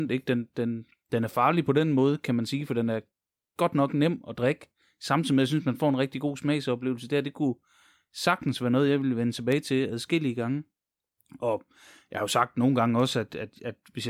ikke? Den, den, den er farlig på den måde, kan man sige, for den er godt nok nem at drikke, samtidig med, at jeg synes, man får en rigtig god smagsoplevelse der, det kunne sagtens være noget, jeg ville vende tilbage til adskillige gange. Og jeg har jo sagt nogle gange også, at, at, at hvis